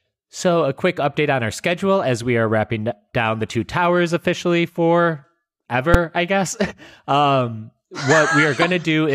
So, a quick update on our schedule as we are wrapping down the two towers officially for ever, I guess. um, what we are going to do